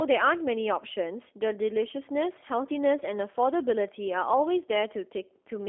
there aren't many options the deliciousness healthiness and affordability are always there to take to